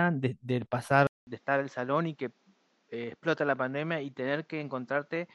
de, de pasar, el- de estar al salón y que eh, explota la pandemia y tener que encontrarte